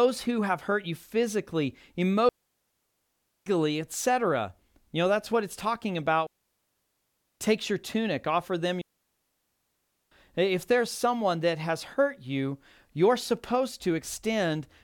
Those who have hurt you physically, emotionally, legally, etc. You know, that's what it's talking about takes your tunic, offer them If there's someone that has hurt you, you're supposed to extend